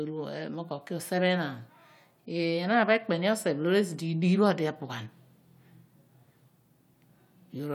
mo ke ki oseph enaan. Ii enaan pho ekpe ni oseph loor esi di udighi pho odi rpughan. Yoor